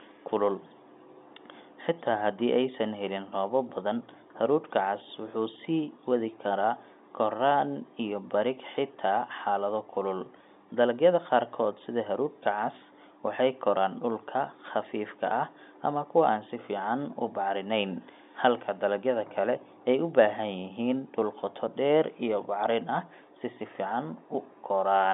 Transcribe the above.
kulul. Xitaa haddii aysan helin roobab badan, hadhuudhka cas wuxuu sii wadi karaa koraan iyo badhig xitaa xaalado kulul. Dalagyada qaarkood, sida hadhuudhka cas, waxay koraan dhulalka khafiifka ah ama kuwa aan si fiican u bacrinayn, halka dalagyada kale ay u baahan yihiin dhul qoto dheer iyo bacrin ah si ay si fiican u koraan.